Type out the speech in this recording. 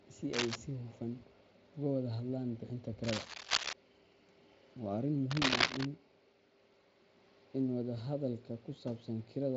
si ay si hufan uga wada hadlaan bixinta kirada. Waa arrin muhiim ah in wada-hadalka ku saabsan kirada